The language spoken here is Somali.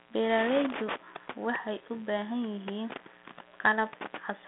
Beeraleydu waxay u baahan yihiin qalab casri